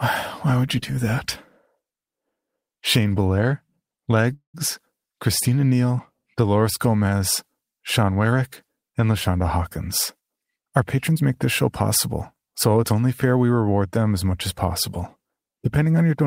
Why would you do that? Shane Belair, Legs, Christina Neal, Dolores Gomez, Sean Warrick, and LaShonda Hawkins. Our patrons make this show possible. So it's only fair we reward them as much as possible. Depending on your